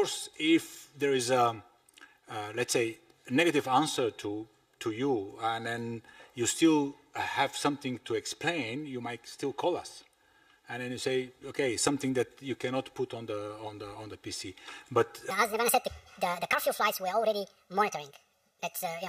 course, if there is a, let's say, negative answer to to you, and then you still have something to explain, you might still call us. And then you say, okay, something that you cannot put on the, on the, on the PC. But uh, as Nevena said, the, the, the curfew flights were already monitoring. That's, uh, you